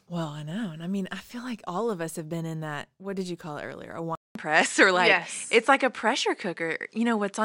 Well, I know. And I mean, I feel like all of us have been in that what did you call it earlier? A wine press or like yes. it's like a pressure cooker. You know, what's on